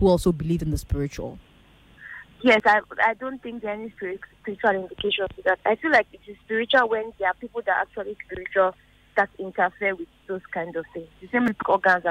who also believes in the spiritual. Yes, I, I don't think there are any spiritual implications to that. I feel like it is spiritual when there are people that are actually spiritual that interfere with those kind of things. The same people take organs